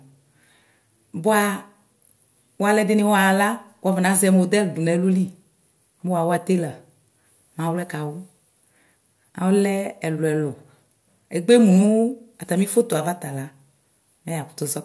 bʋa wʋalʋ ɛdini waxa la wafɔnazɛ modɛl dʋnʋ ɛlʋli mʋ wawa tela mawlɛ kawʋ ɔlɛ ɛlʋ ɛlʋ egbemʋ nʋ atami foto ava tala mɛ yakʋtʋzɔ